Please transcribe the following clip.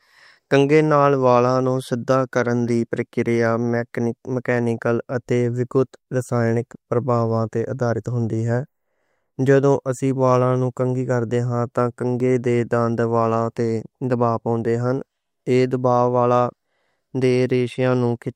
کنگھے نال بالاں نوں سِدھا کرنے دی۔ پراکِریا میکانیکل اتے کُجھ رسائنک پرباواں تے۔ آدھارت ہوندی ہے جدوں اسی بالاں نوں کنگھی کردے ہاں تاں کنگھے۔ دے دنداں تے دبا پاؤندے ہاں، ایہ دبا بالاں دیاں ریشیاں نوں کِچ